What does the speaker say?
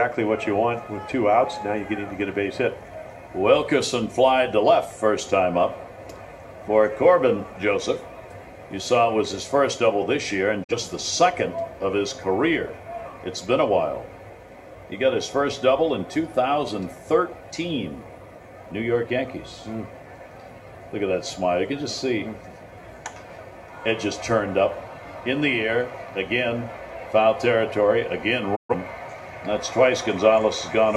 exactly what you want with two outs. Now you need to get a base hit. Wilkerson flied to left first time up for Corban Joseph you saw was his first double this year and just the second of his career. It's been a while. He got his first double in 2013. New York Yankees. Mm. Look at that smile. You can just see it just turned up in the air again, foul territory, again, room. That's twice Gonzalez has gone